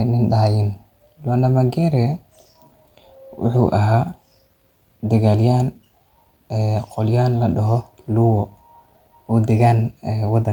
magere wuxuu ahaa dagaal yahan qolyaha ladoho luo oo dagaan wadanka